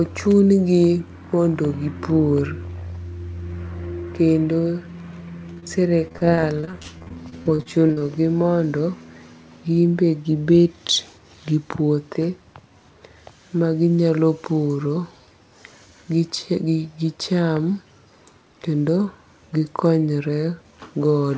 ochun gi mondo gipur kendo sirkal ochuno gi mondo gin be gibet gi puothe maginyalo puro gicham kendo gikonyre godo.